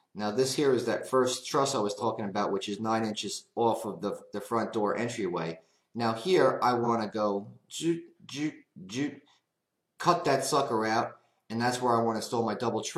Now this here is that first truss I was talking about, which is 9 inches off of the, the front door entryway. Now here I want to go zoot, zoot, zoot, cut that sucker out, and that's where I want to install my double